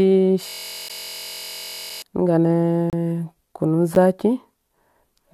shi nɨngganə kunun zaaki